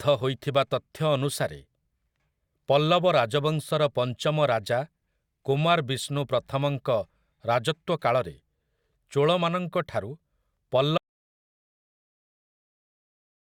ହୋଇଥିବା ତଥ୍ୟ ଅନୁସାରେ ପଲ୍ଲବ ରାଜବଂଶର ପଞ୍ଚମ ରାଜା କୁମାରବିଷ୍ଣୁ ପ୍ରଥମଙ୍କ ରାଜତ୍ୱକାଳରେ ଚୋଳମାନଙ୍କ ଠାରୁ ପଲ୍ଲବମାନେ